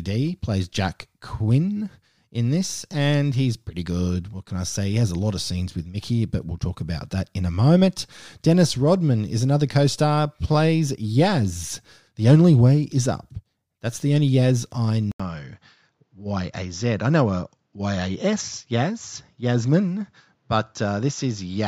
plays Jack Quinn in this, and he's pretty good. What can I say? He has a lot of scenes with Mickey, but we'll talk about that in a moment. Dennis Rodman is another co star, plays Yaz. The only way is up. That's the only Yaz I know. Y A Z. I know a Y A S, Yaz, Yasmin, but uh, this is